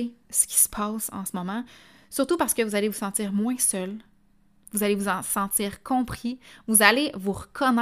ce qui se passe en ce moment, Surtout parce que vous allez vous sentir moins seul, vous allez vous en sentir compris, vous allez vous reconnaître